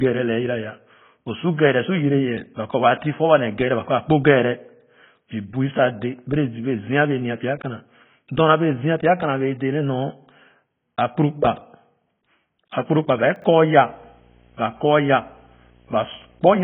kèère lee yiraya o su kèère su yere yéé ba kɔ waa fi fuwa nee kéére ba kɔ akpo kéére bi bui sa dé bee zii bee zia a bee nya pya kana dorna bee zia pya kana bee dé nee nor a kpuru kpa akpuru kpa bae mor ya ba kor ya ba su kpu